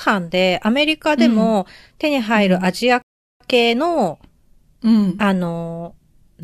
販でアメリカでも手に入るアジア系の、うん、あの、